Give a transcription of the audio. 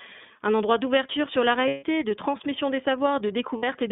un endroit d'ouverture sur la réalité, de transmission des savoirs, de découverte et de